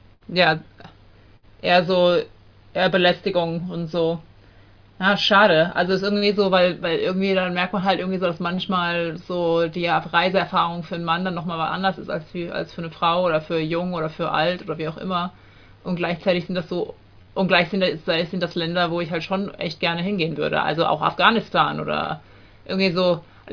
Ja, eher so, eher Belästigung und so. Ah, schade. Also ist irgendwie so, weil, weil irgendwie dann merkt man halt irgendwie so, dass manchmal so die Reiseerfahrung für einen Mann dann nochmal was anders ist als für, als für eine Frau oder für jung oder für alt oder wie auch immer. Und gleichzeitig sind das so, und gleichzeitig sind das Länder, wo ich halt schon echt gerne hingehen würde. Also auch Afghanistan oder irgendwie so